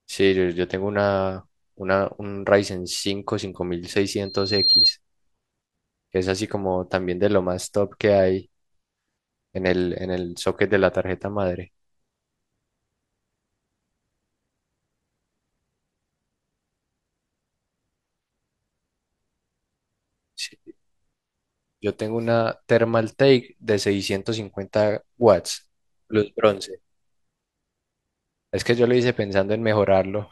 Sí, yo, yo tengo una, una, un Ryzen 5 5600X, que es así como también de lo más top que hay en el, en el socket de la tarjeta madre. Sí, yo tengo una Thermaltake de 650 watts, luz bronce. Es que yo lo hice pensando en mejorarlo,